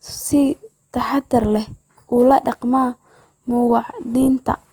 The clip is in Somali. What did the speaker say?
si taxadar leh ula dhaqmaa muwaadiniinta.